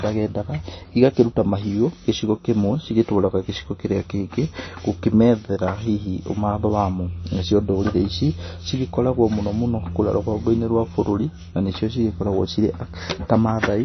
igĩkĩgendagendaga, igakĩruta mahiũ gĩcigo kĩmwe cigagĩtwara gcigo kĩngĩ gũkĩmethera hihi ũmatho wamo, nacio ndũrĩrĩ ici cigĩkoragwo mũno mũno kũrĩa rũgongo-inĩ rwa bũrũri na nĩcio cigĩkoragwo cirĩ ta maathai